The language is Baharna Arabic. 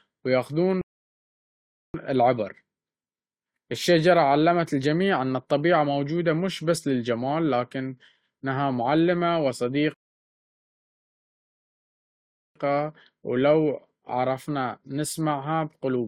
ويأخذون العبر. الشجرة علمت الجميع إن الطبيعة موجودة مش بس للجمال، لكنها معلمة وصديقة لو عرفنا نسمعها بقلوبنا.